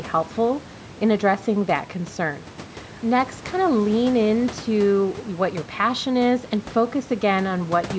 helpful in addressing that concern. Next, kind of lean into what your passion is and focus again on what you